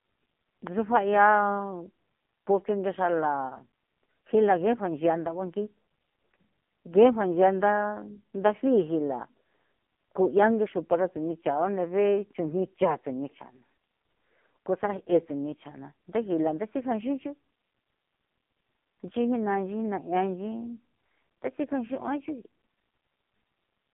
Nchu faya porque ngexa la jila ge fancha nthanguanki nge fancha ntha ndafi jila ko 'ia ngexo para sunicha onde be chujni cha se ni chaseni chana ndegila ndesijan sixio nchi jina nchi na 'ian nchi tesijanxi oaxui.